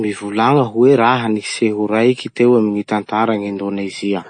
mivolagna hoe raha-niseho raiky teo amy gny tantaran'i Indonezia?